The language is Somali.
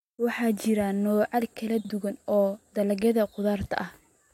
Waxaa jira noocyo kala duwan oo dalagyada khudradda ah.